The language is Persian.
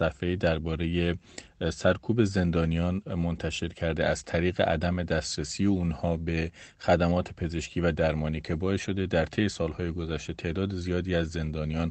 صفحه‌ای درباره سرکوب زندانیان منتشر کرده از طریق عدم دسترسی اونها به خدمات پزشکی و درمانی که باعث شده در طی سالهای گذشته تعداد زیادی از زندانیان